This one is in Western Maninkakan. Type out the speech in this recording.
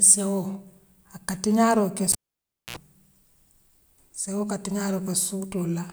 seo, aka tiňaaroo ke seo ka tiňaaroo ke suutoola